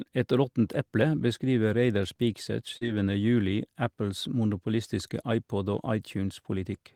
"Et råttent eple" beskriver Reidar Spigseth 7. juli Apples monopolistiske iPod- og iTunes-politikk.